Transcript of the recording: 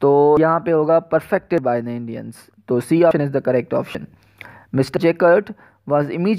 So, यहाँ पे होगा perfected by the Indians. So, C option is the correct option. Mr. Jacquard was